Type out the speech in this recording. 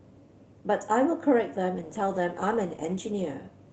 but I will correct them and tell them I'm an engineer